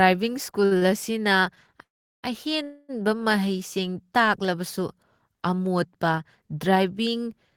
driving school ꯑꯁꯤꯅ ꯑꯍꯦꯟꯕ ꯃꯍꯩꯁꯤꯡ ꯇꯥꯛꯂꯕꯁꯨ, ꯑꯃꯣꯠꯄ ꯗ꯭ꯔꯥꯏꯚꯤꯡ